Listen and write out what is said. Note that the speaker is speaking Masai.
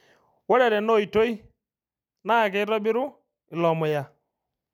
Ore Tena oitoi naa keitobiru ilo muya